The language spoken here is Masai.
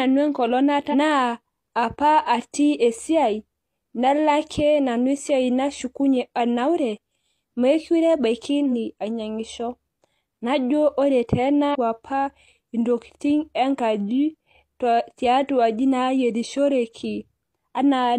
enkolong nanu nataasa naa apa atii esiai. nalo ake nanu esiai nashukunye anaure, meekure ebaiki ainyiangisho. najo ore taa enaas apa intokitin enkaji, tiatua aji naayierishoreki, anaa